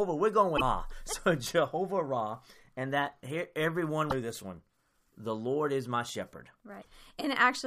We're going with Ra. So Jehovah Ra, and that here everyone know this one. The Lord is my shepherd. Right. And actually,